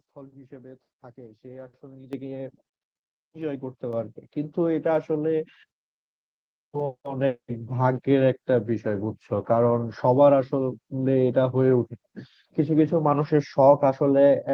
হিসেবে থাকে সে আসলে নিজেকে এনজয় করতে পারবে কিন্তু এটা আসলে অনেক ভাগ্যের একটা বিষয় বুঝছো কারণ সবার আসলে এটা হয়ে ওঠে না। কিছু কিছু মানুষের শখ আসলে